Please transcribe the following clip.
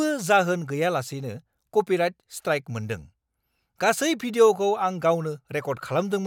जाहोन गैयालासेनो copyright strike मोन्दों। गासै भिडिअ'खौ आं गावनो रेकर्द खालामदोंमोनब्लाबो।